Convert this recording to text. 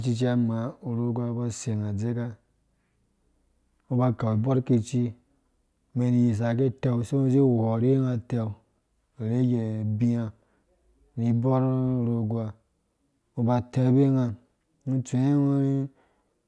acicia naa urogoa ba aseng adzeka, ungo ukau ibor kici umɛn ini sa gɛ utɛu, sai ugo uziukhɔre unga utɛu urege ubiia ni iborh urogoa ungo uba utɛbe unga ungo utsuwe